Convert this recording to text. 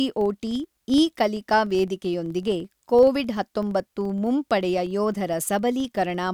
iGOT ಇ-ಕಲಿಕಾ ವೇದಿಕೆಯೊಂದಿಗೆ Covid ಹತೊಂಬತ್ತು ಮುಂಪಡೆಯ ಯೋಧರ ಸಬಲೀಕರಣ